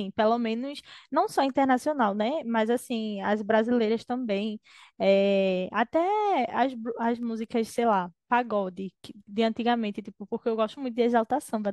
pelo menos não só internacional, né? Mas assim, as brasileiras também. eh, até as, bru- as músicas, sei lá, pagode, que- de antigamente, tipo, porque eu gosto muito de Exalta Samba